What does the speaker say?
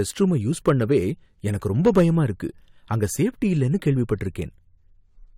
restroom use பண்ணவே எனக்கு ரொம்ப பயமா இருக்கு, அங்க சேஃப்டி இல்லனு கேள்விப்பட்டிருக்கேன்